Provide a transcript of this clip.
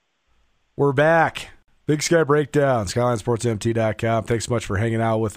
We're back. Big Sky Breakdown, SkylineSportsMT.com. Thanks so much for hanging out with